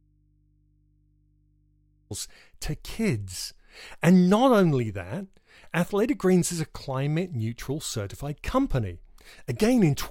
meals to kids. And not only that, Athletic Greens is a climate neutral certified company, Again, in